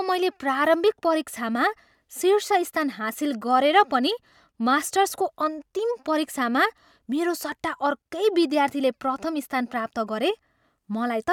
मैले प्रारम्भिक परीक्षामा शिर्ष स्थान हासिल गरेर पनि मास्टर्सको अन्तिम परीक्षामा मेरो सट्टा अर्कै विद्यार्थीले प्रथम स्थान प्राप्त गरे, मलाई त